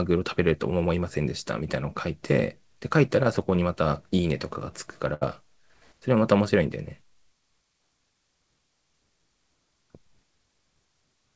グロ食べれると思いませんでしたみたいなのを書いて、で、書いたらそこにまたいいねとかがつくから、それはまた面白いんだよね。